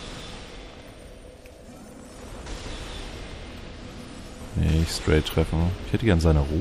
Nicht straight treffen. Ich hätte gern seine